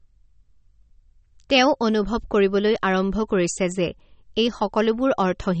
তেওঁ অনুভৱ কৰিবলৈ আৰম্ভ কৰিছে যে এই সকলোবোৰ অৰ্থহীন।